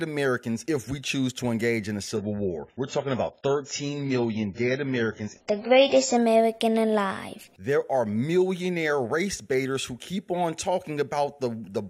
Americans if we choose to engage in a civil war. We're talking about 13 million dead Americans. The greatest American alive. There are millionaire race baiters who keep on talking about the, the